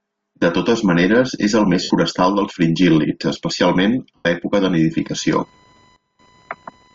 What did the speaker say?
De totes maneres és el més forestal dels fringíl·lids, especialment a l'època de nidificació.